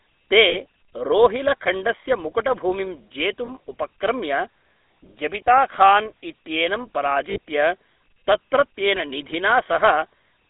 ते रोहिलखण्डस्य मुकुटभूमिं जेतुम् उपक्रम्य, ज़बिता खान् इत्येनं पराजित्य, तत्रत्येन निधिना सह